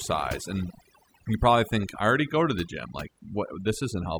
exercise and you probably think I already go to the gym. Like, what? This isn't helpful